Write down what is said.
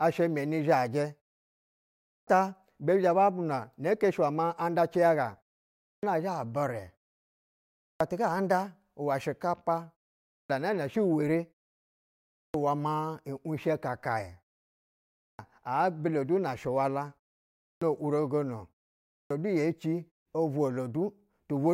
asha meni zhajɛ ta bi zhɛ ba bila neke shɛ ma auƌa ciya ga na zhɛ abɛrɛ ti auƌa hwɛ shikapa na neshɛ iwere uwɛ mal wishɛ kakayɛ abila du na shiwala no wuroga, ye ci ovwolo du. Tuvwolo